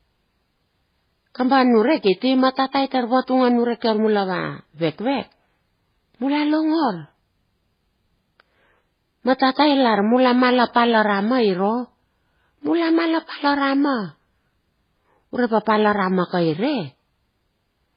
Kaba nurek kiti, ma tata ta vatung a niurek tar mula ava vekvek, mula longor. Ma tata ilar mula mal a pal a rama iruo, mula mal a pal a rama, urep a pal arama ka irue,